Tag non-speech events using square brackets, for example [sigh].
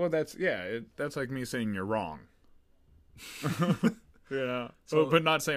Well, that's yeah. It, that's like me saying you're wrong. [laughs] [laughs] yeah. So, but, oh, but, not saying